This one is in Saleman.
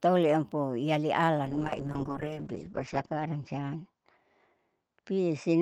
atoliampo iyali alan manggurebe po sakarang sian pi